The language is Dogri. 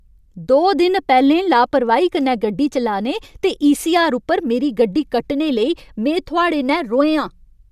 दो दिन पैह्लें लापरवाही कन्नै कार चलाने ते ईसीआर उप्पर मेरी गड्डी कट्टने लेई में थुआढ़े नै रोहें हा।